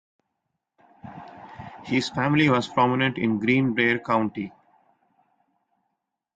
His family was prominent in Greenbrier County.